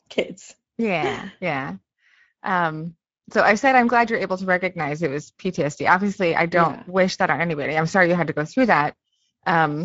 kids. Yeah, yeah. Um, so I said I'm glad you're able to recognize it was PTSD. Obviously, I don't yeah. wish that on anybody. I'm sorry you had to go through that. Um,